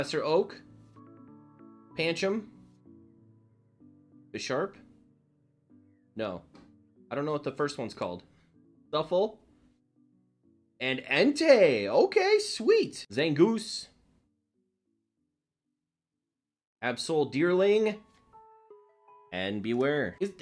Professor Oak, Pancham, Bisharp, no. I don't know what the first one's called. Duffel. And Entei. Okay, sweet. Zangoose. Absol Deerling. And Bewear. Is,